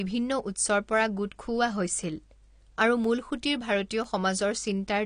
বিভিন্ন উৎসৰ পৰা গোট খুওৱা হৈছিল আৰু মূলসুঁতিৰ ভাৰতীয় সমাজৰ চিন্তাৰ